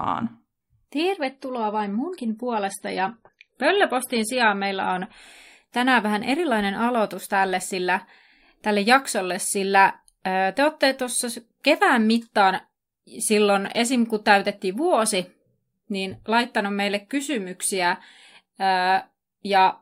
junaan. Tervetuloa vain munkin puolesta ja pöllöpostin sijaan meillä on tänään vähän erilainen aloitus tälle, sillä, tälle jaksolle, sillä te olette tuossa kevään mittaan silloin esim. kun täytettiin vuosi, niin laittanut meille kysymyksiä. Ja